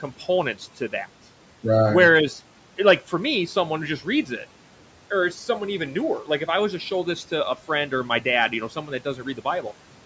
components to that. Right. Whereas, like for me, someone just reads it, or someone even newer. Like if I was to show this to a friend or my dad, you know, someone that doesn't read the Bible,